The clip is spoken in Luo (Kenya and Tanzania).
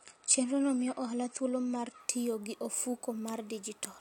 Chenrono miyo ohala thuolo mar tiyo gi ofuko mar digital.